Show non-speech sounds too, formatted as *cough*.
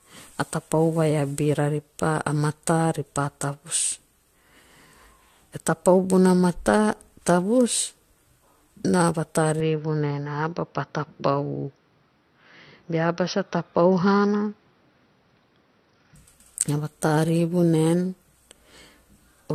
A tapau vai a beera a mataa *hesitation* repaa tavus. Bea tapau bona mataa tavus. na vatore vonaen a aba pa tapau u. Bea aba sa tapau haana. na vatare vonaen